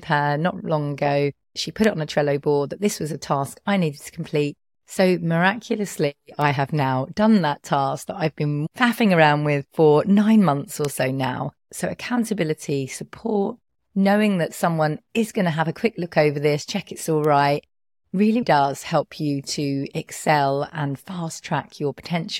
her not long ago. She put it on a Trello board that this was a task I needed to complete. So miraculously, I have now done that task that I've been faffing around with for nine months or so now. So, accountability, support, knowing that someone is going to have a quick look over this, check it's all right, really does help you to excel and fast track your potential.